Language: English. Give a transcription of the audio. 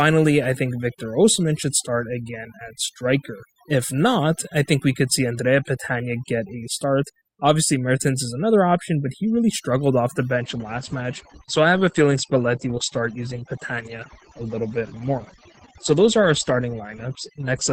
Finally, I think Victor Osimhen should start again at striker. If not, I think we could see Andrea Petagna get a start. Obviously, Mertens is another option, but he really struggled off the bench last match, so I have a feeling Spalletti will start using Petagna a little bit more. So those are our starting lineups. Next,